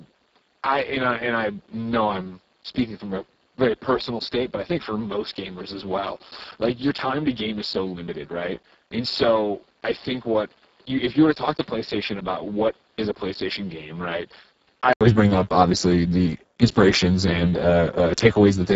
i and i and i know i'm speaking from a very personal state but i think for most gamers as well like your time to game is so limited right and so i think what you if you were to talk to playstation about what is a playstation game right I always bring up obviously the inspirations and uh, uh, takeaways that they